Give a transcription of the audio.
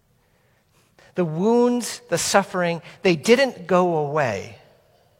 The wounds, the suffering, they didn't go away,